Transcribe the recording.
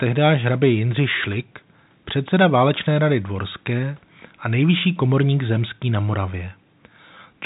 tehdy hrabě Jindřich Šlik, předseda válečné rady dvorské a nejvyšší komorník zemský na Moravě.